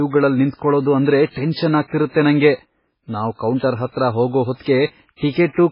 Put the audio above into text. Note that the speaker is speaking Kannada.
ಕ್ಯೂಗಳಲ್ಲ್ ನಿಂತ್ಕೊಳದು ಅಂದ್ರೆ ಟೆನ್ಷನ್ ಆಗ್ತಿರತ್ತೆ ನಂಗೆ, ನಾವ್ ಕೌಂಟರ್ ಹತ್ರ ಹೋಗೋ ಹೊತ್ಗೆ ಟಿಕೆಟ್ಟೂ